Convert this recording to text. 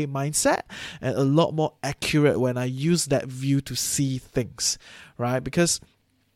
mindset and a lot more accurate when I use that view to see things, right? Because